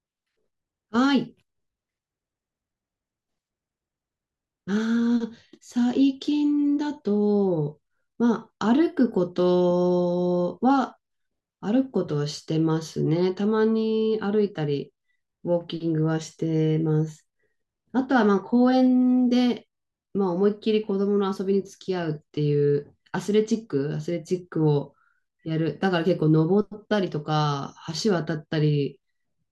はい。ああ、最近だと、まあ、歩くことは、歩くことはしてますね。たまに歩いたり、ウォーキングはしてます。あとは、まあ、公園で、まあ、思いっきり子供の遊びに付き合うっていう、アスレチック、アスレチックをやる。だから結構登ったりとか、橋渡ったり、